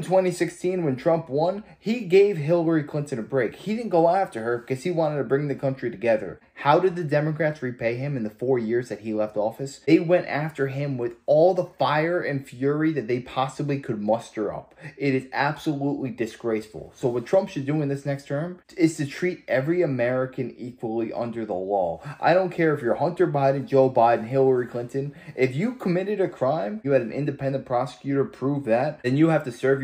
2016 when Trump won, he gave Hillary Clinton a break. He didn't go after her because he wanted to bring the country together. How did the Democrats repay him in the four years that he left office? They went after him with all the fire and fury fury that they possibly could muster up. It is absolutely disgraceful. So what Trump should do in this next term is to treat every American equally under the law. I don't care if you're Hunter Biden, Joe Biden, Hillary Clinton. If you committed a crime, you had an independent prosecutor prove that, then you have to serve